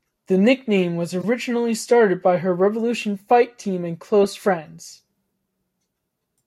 The nickname was originally started by her Revolution Fight Team and close friends.